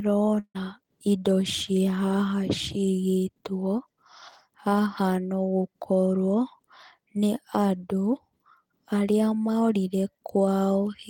nĩndĩrona indo cia haha cigĩtwo noũkorwo nĩ andũ arĩa morire kwao